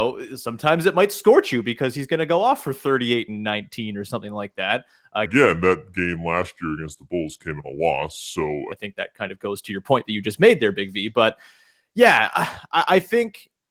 know, sometimes it might scorch you because he's going to go off for 38 and 19 or something like that. Again, that game last year against the Bulls came in a loss. So I think that kind of goes to your point that you just made there, Big V. But yeah, I, I think